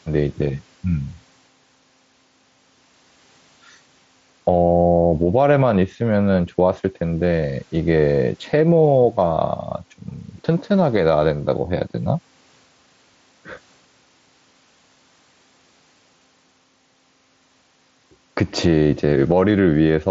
근데 이제 음. 어, 모발에만 있으면은 좋았을 텐데 이게 채모가 좀 튼튼하게 나야 된다고 해야 되나? 그치, 이제 머리를 위해서